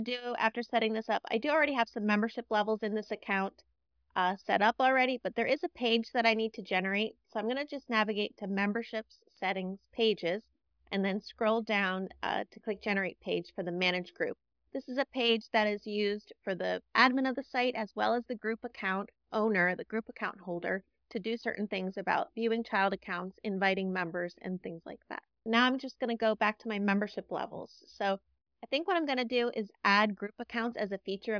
do after setting this up, I do already have some membership levels in this account uh, set up already, but there is a page that I need to generate. So I'm going to just navigate to memberships, settings, pages and then scroll down uh, to click generate page for the manage group. This is a page that is used for the admin of the site as well as the group account owner, the group account holder, to do certain things about viewing child accounts, inviting members, and things like that. Now I'm just going to go back to my membership levels. So I think what I'm going to do is add group accounts as a feature of